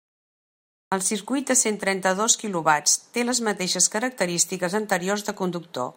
El circuit de cent trenta-dos quilovats, té les mateixes característiques anteriors de conductor,